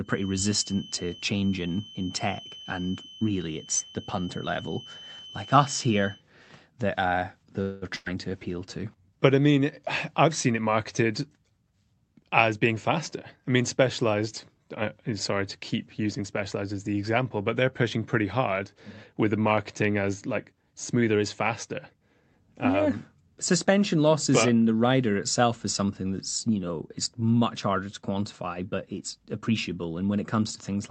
are pretty resistant to change in, in tech, and really it's the punter level, like us here, that uh, they're trying to appeal to. But I mean, I've seen it marketed as being faster. I mean, specialized. Uh, sorry to keep using specialized as the example, but they're pushing pretty hard with the marketing as like smoother is faster. Um, Suspension losses but, in the rider itself is something that's you know it's much harder to quantify, but it's appreciable. And when it comes to things